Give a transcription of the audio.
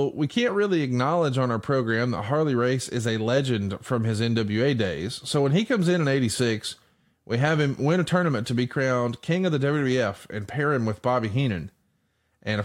we can't really acknowledge on our program that Harley Race is a legend from his NWA days. So when he comes in in 86, we have him win a tournament to be crowned king of the WWF and pair him with Bobby Heenan. And of